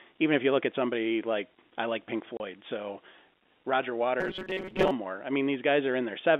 even if you look at somebody like, I like Pink Floyd, so Roger Waters or David Gilmour, I mean, these guys are in their